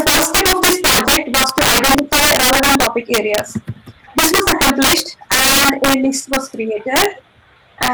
first step of this project was to identify relevant topic areas. This was accomplished and a list was created.